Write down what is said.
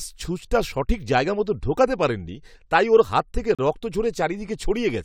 ছুঁচটা সঠিক জায়গামতো ঢোকাতে পারেননি, তাই ওঁর হাত থেকে রক্ত ঝরে চারিদিকে ছড়িয়ে